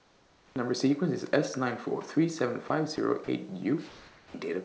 Number sequence IS S nine four three seven five Zero eight U and Date of